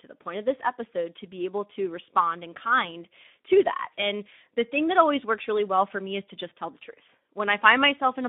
to the point of this episode to be able to respond in kind to that. And the thing that always works really well for me is to just tell the truth. When I find myself in a